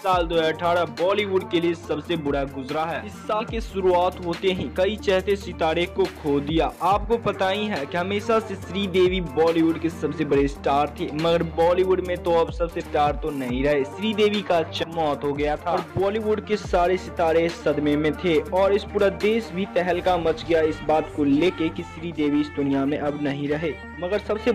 साल 2018 बॉलीवुड के लिए सबसे बुरा गुजरा है इस साल के शुरुआत होते ही कई चहते सितारे को खो दिया आपको पता ही है की हमेशा ऐसी श्रीदेवी बॉलीवुड के सबसे बड़े स्टार थे मगर बॉलीवुड में तो अब सबसे स्टार तो नहीं रहे श्रीदेवी का अचानक मौत हो गया था बॉलीवुड के सारे सितारे सदमे में थे और इस पूरा देश भी तहलका मच गया इस बात को लेके कि श्रीदेवी इस दुनिया में अब नहीं रहे मगर सबसे